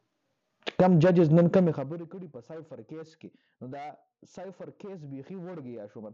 کم ججز نن کم خبرې کړي په سایفر کیس کې نو دا سایفر کیس بیخي وړګیا شو